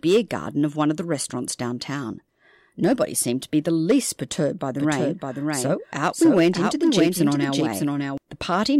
beer garden of one of the restaurants downtown. Nobody seemed to be the least perturbed by the rain, so out we went into the jeeps and on our way. The party